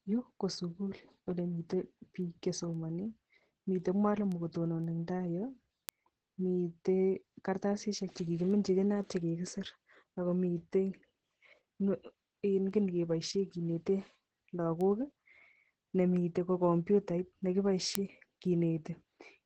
Yu ko sukul wole mito biik che somane. Mito mwalimu kotonone eng tai yu, mite karatasishek che kikiminchi naat che kikisir, akomiten um kii ne kiboishe kinete lakok, ne mite ko komyutait ne kiboishe kineti.